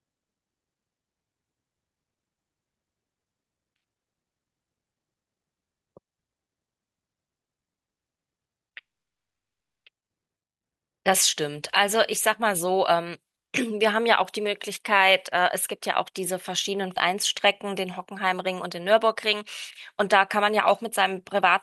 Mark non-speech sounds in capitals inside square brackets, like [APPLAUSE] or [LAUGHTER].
Das stimmt. Also ich sag mal so, ähm, [CLEARS THROAT] wir haben ja auch die Möglichkeit, äh, es gibt ja auch diese verschiedenen Eins strecken den Hockenheimring und den Nürburgring. Und da kann man ja auch mit seinem privaten